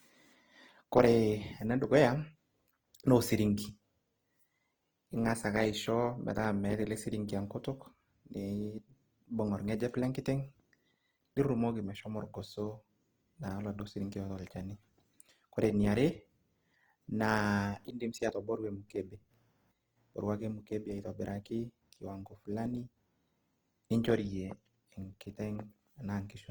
kore ene dukuya naa osirinki. ing'as ake aisho metaa meeta ele sirinki enkutuk, nibung orgejep lenkiteng nirumoki meshomo irgoso. naa oladuo sirinki oota olchani. ore eniare naa idim sii atoboru emukebe. iboru ake emukebe aitobiraki ninchorie inkishu